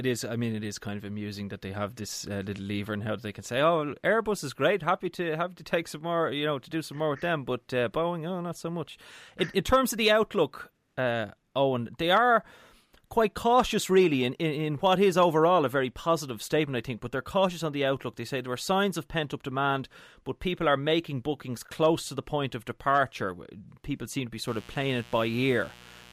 It is. I mean, it is kind of amusing that they have this uh, little lever and how they can say, "Oh, Airbus is great. Happy to have to take some more. You know, to do some more with them." But uh, Boeing, oh, not so much. In, in terms of the outlook, uh, Eoghan, they are quite cautious, really, in, in, in, what is overall a very positive statement, I think, but they're cautious on the outlook. They say there are signs of pent up demand, but people are making bookings close to the point of departure. People seem to be sort of playing it by ear,